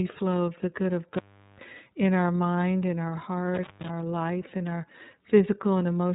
flow of the good of in our mind, in our heart, our life, in our physical and emotional